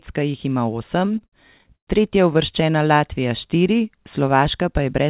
Švedska jih ima osem, tretjeuvrščena Latvija štiri, Slovaška pa je